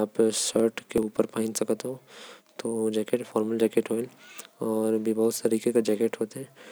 मन के ऊपर